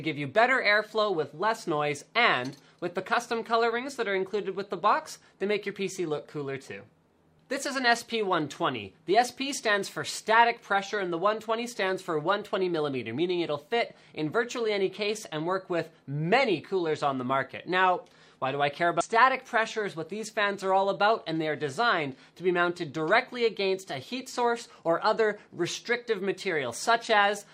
give you better airflow with less noise and with the custom color rings that are included with the box, they make your PC look cooler too. This is an SP120. The SP stands for static pressure and the 120 stands for 120 millimeter, meaning it'll fit in virtually any case and work with many coolers on the market. Now, why do I care about static pressure is what these fans are all about and they are designed to be mounted directly against a heat source or other restrictive material such as